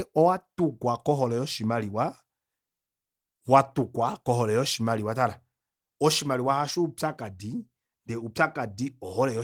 owatukwa kohole yoshimaliwa watukwa kohole yoshimaliwa tala oshimaliwa hasho oupyakadi ndee oupyakadi ohole